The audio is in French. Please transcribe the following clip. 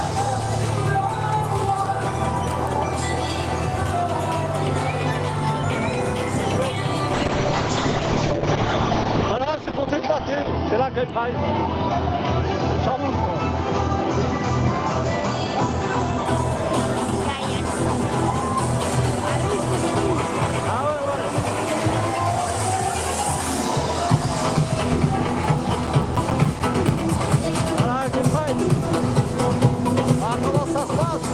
Voilà, c'est pour t'éclater, c'est la Gay Price.